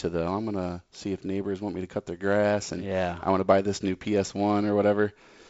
the, oh, I'm going to see if neighbors want me to cut their grass and yeah. I want to buy this new PS1 or whatever,